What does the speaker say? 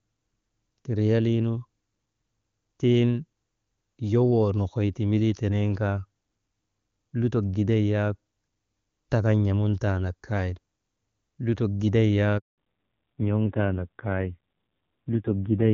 ta, riyalii tiŋ kan lutok yak giday ke drak taandak kay, iichek nenegu yowok tiyoka matta ziretee ti, kay nenee kay taŋ naa kan, ahal nu kan dumnan lutok giday